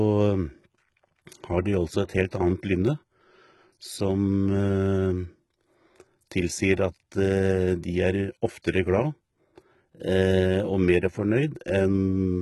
har de altså et helt annet lynne, som tilsier at de er oftere glad og mere fornøyd enn